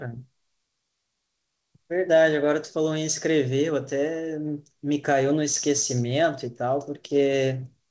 verdade, agora tu falou em escrever, eu até me caiu no esquecimento e tal, porque